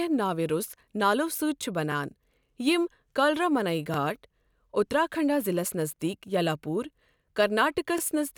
کٮ۪نٛہہ ناوٕ روٚس نالو سۭتۍ چھِ بنان یِم کلرامانے گھاٹ، اترا کنڑا ضلعس نزدیٖک یلا پوٗر، کرناٹکَس نزدیٖک